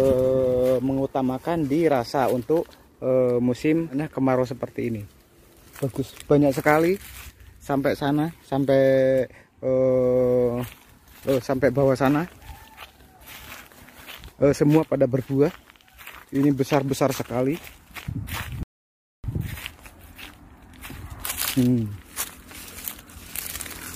uh, mengutamakan dirasa untuk uh, musim kemarau seperti ini bagus banyak sekali sampai sana sampai uh, uh, sampai bawah sana uh, semua pada berbuah ini besar-besar sekali hmm.